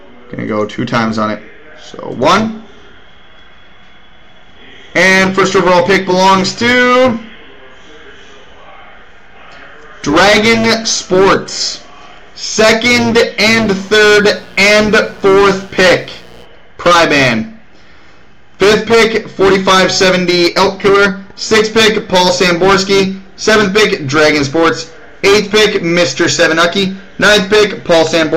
Gonna go two times on it. So one. And first overall pick belongs to Dragon Sports. Second and third and fourth pick. Pryban. Fifth pick, 4570 Elk Killer. Sixth pick, Paul Samborski. Seventh pick, Dragon Sports. Eighth pick, Mr. Sevenucky. Ninth pick, Paul